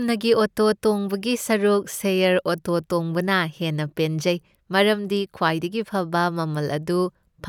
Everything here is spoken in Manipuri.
ꯆꯨꯝꯅꯒꯤ ꯑꯣꯇꯣ ꯇꯣꯡꯕꯒꯤ ꯁꯔꯨꯛ ꯁꯦꯌꯔ ꯑꯣꯇꯣ ꯇꯣꯡꯕꯅ ꯍꯦꯟꯅ ꯄꯦꯟꯖꯩ ꯃꯔꯝꯗꯤ ꯈ꯭ꯋꯥꯏꯗꯒꯤ ꯐꯕ ꯃꯃꯜ ꯑꯗꯨ